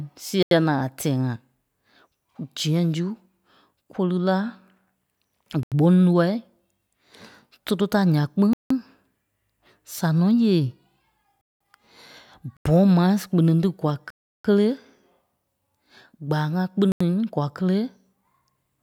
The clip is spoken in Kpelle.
sèɛɛi na a tɛ̀ɛ ŋai. Zĩaŋ su, Kolila, Gbôŋlɔi, Totota ǹyaa kpîŋ, Sanɔɔyeei, Bong Mines kpiniŋ tí gwaa kélee, Gbaŋa kpiniŋ tí gwaa kélee,